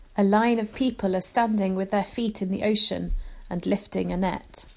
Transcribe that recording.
A line of people are standing with their feet in the ocean and lifting a net.